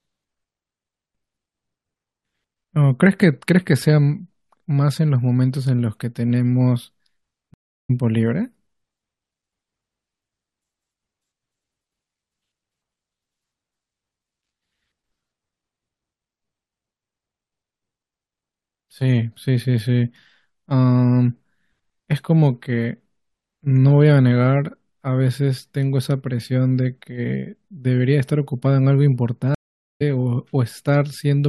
no crees que, crees que sea m- más en los momentos en los que tenemos tiempo libre? Sí, sí, sí, sí. Am, es como que No voy a negar, a veces tengo esa presión de que debería estar ocupado en algo importante o, o estar siendo